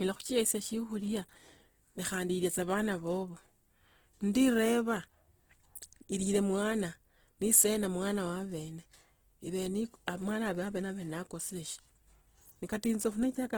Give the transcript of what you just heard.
Onyala khutsieshia siokhulia, oo khandi elia tsa abana bubi, ndireba ilile omwana, niisana mwana wabani, ibeni amwana nabele nakasere shina. Nakata insou netsiaka